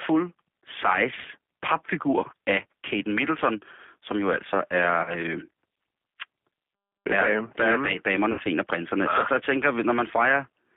full-size papfigur af Kate Middleton, som jo altså er... Øh, er dame, dame. en dag, damerne til en af prinserne. Ja. Så ah. der tænker vi, når man fejrer